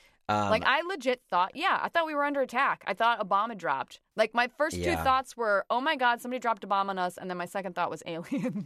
Um, like I legit thought, yeah, I thought we were under attack. I thought a bomb had dropped. Like my first yeah. two thoughts were, oh my God, somebody dropped a bomb on us, and then my second thought was aliens.